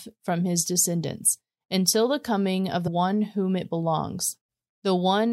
from his descendants, until the coming of one whom it belongs, the one